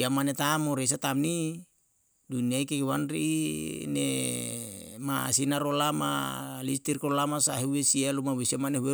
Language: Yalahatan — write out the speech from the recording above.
mane tam mo re sa tam ni, duniyai ke uwan ri ne ma'asina ro lama tilir ko lama sahiwesi luma weisya